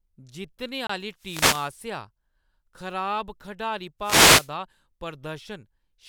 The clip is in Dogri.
जित्तने आह्‌ली टीमा आसेआ खराब खढारी-भावना दा प्रदर्शन